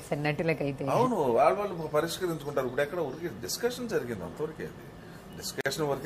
sir అయితే అవును వాళ్ళు వాళ్ళు పరిష్కరించుకుంటారు ఇప్పుడు ఎక్కడ ఊరికి డిస్కషన్ జరిగింది అంతవరకు అది డిస్కషన్ వరకే